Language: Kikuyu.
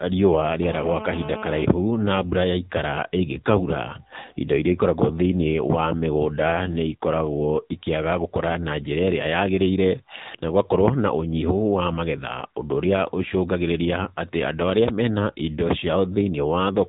riũa rĩara gwa kahinda karaihu, na mbura yaikara ĩngĩkaura, indo irĩa ikoragwo thĩiniĩ wa mĩgũnda nĩ ikoragwo ikĩaga gũkũra na njĩra ĩrĩa yagĩrĩire, na gũgakorwo na ũnyihu wa magetha. Ũndũ ũrĩa ũcũngagĩrĩria atĩ andũ arĩa mena indo ciao thĩiniĩ wa